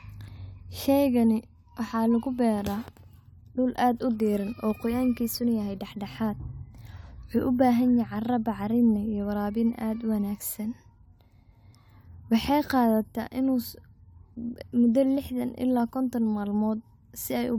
Shayygani waxa laguberaa dul adh udiran oo gorankisa naa yaxay daxdaxadh, wuxu ubahanyax caraa bacrin iyo warabin adh uwanagsan, wexeygadhataa inu mudo lixdan ila konton malmodh si ay